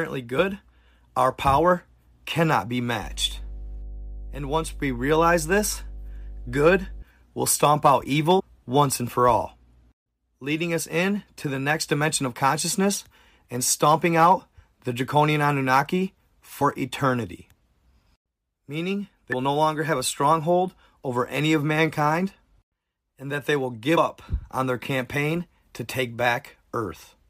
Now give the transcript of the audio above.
good, our power cannot be matched. And once we realize this, good will stomp out evil once and for all, leading us in to the next dimension of consciousness and stomping out the draconian Anunnaki for eternity. Meaning they will no longer have a stronghold over any of mankind, and that they will give up on their campaign to take back Earth.